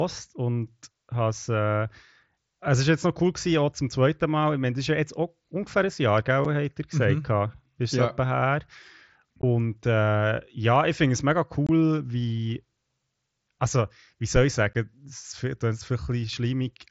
gelost und has, äh, es ist jetzt noch cool gewesen, auch zum zweiten Mal. Ich meine, das ist ja jetzt auch ungefähr ein Jahr, gell, hat er gesagt. Mhm. Ist ja. etwa her. Und äh, ja, ich finde es mega cool, wie. Also, wie soll ich sagen, das ist ein bisschen schlimmig,